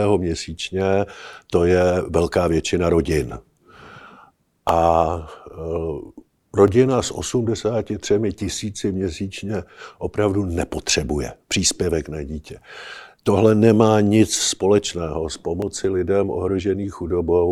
měsíčně, to je velká většina rodin. A eh, rodina s 83 tisíci měsíčně opravdu nepotřebuje příspěvek na dítě. Tohle nemá nic společného s pomoci lidem ohrožených chudobou.